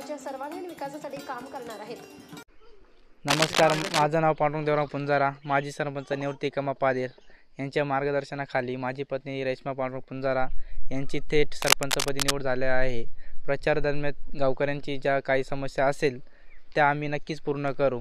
सर्वांगीण विकासासाठी काम करणार आहेत नमस्कार माझं नाव पांडुरंग देवराव पुंजारा माजी सरपंच निवृत्ती कमा पादेर यांच्या मार्गदर्शनाखाली माझी पत्नी रेश्मा पांडुरंग पुंजारा यांची थेट सरपंचपदी निवड झाली आहे दरम्यान गावकऱ्यांची ज्या काही समस्या असेल त्या आम्ही नक्कीच पूर्ण करू